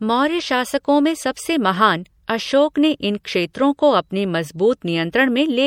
मौर्य शासकों में सबसे महान, अशोक ने इन क्षेत्र को अपने मजबूत नियंत्रण में ले